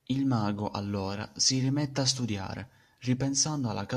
Il mago allora si rimette a studiare, ripensando